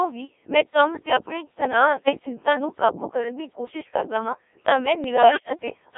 ਵੀ ਮੈਂ ਕੰਮ 'ਤੇ ਆਪਣੇ ਤਣਾਅ ਅਤੇ ਚਿੰਤਾ ਨੂੰ ਕਾਬੂ ਕਰਨ ਦੀ ਕੋਸ਼ਿਸ਼ ਕਰਦਾ ਹਾਂ ਤਾਂ ਮੈਂ ਨਿਰਾਸ਼ ਅਤੇ